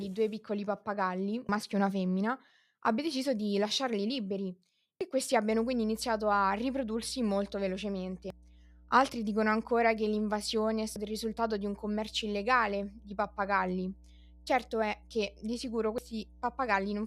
di due piccoli pappagalli, maschio e una femmina, abbia deciso di lasciarli liberi e che questi abbiano quindi iniziato a riprodursi molto velocemente. Altri dicono ancora che l'invasione è stato il risultato di un commercio illegale di pappagalli. Certo è che di sicuro questi pappagalli non,